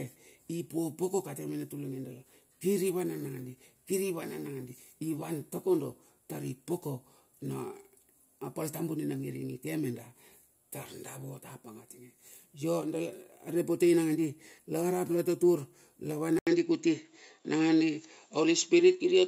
ipopoko katia mena tulungeai dala kiri vanan nang adi kiri vanan nangadi ivan takodo tari poko na apal tambu nina ngir ingi ke menda da vot apang atinge. Lo are potei nandi, la rap la tatur lavan nangadi kuti nangadi, holi spirit kirion